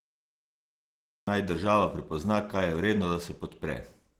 naj država prepozna, kaj je vredno, da se podpre?